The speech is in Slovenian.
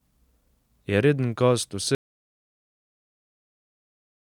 Je reden gost vseh